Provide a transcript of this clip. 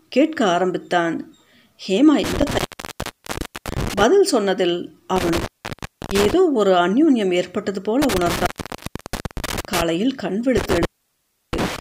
கேட்க ஆரம்பித்தான் ஹேமா பதில் சொன்னதில் ஏதோ ஒரு அந்யூன்யம் ஏற்பட்டது போல காலையில் கண் விழுத்து